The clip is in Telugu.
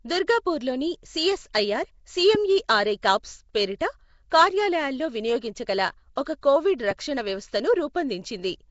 దుర్గాపూర్లోని సీఎస్ఐఆర్ సీఎంఈఆర్ఐ కాప్స్ పేరిట కార్యాలయాల్లో వినియోగించగల ఒక కోవిడ్ రక్షణ వ్యవస్థ ను రూపొందించింది.